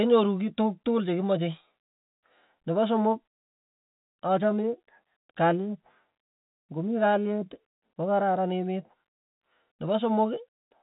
kenyoru kit tukuk tukul chekimache, nepo somok, achame kalyet, komii kalyet kokararan emet, nepo somok,